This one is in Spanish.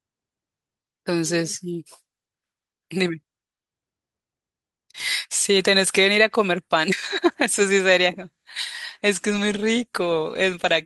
Entonces, sí. dime. Sí, tenés que venir a comer pan. Eso sí sería. ¿no? Es que es muy rico. ¿Es para